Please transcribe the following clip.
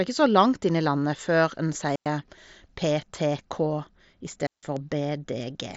ikke så langt inn i landet før en sier p, t, k, istedenfor b, d, g.